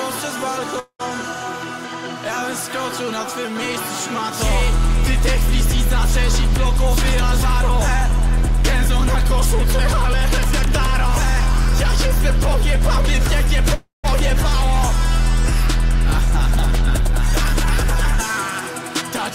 skoczę z balkon Ja bym skoczył na twym miejscu szmato Ty też bliski zaczesi, i blokowy Alvaro Pędzą na koszulce, ale jest jak daro Ja się z tym pojebam, mnie nie pojebało Ta